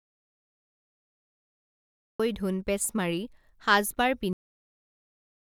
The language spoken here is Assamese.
ভালকৈ ধুন পেচ মাৰি সাজ পাৰ পিন্ধি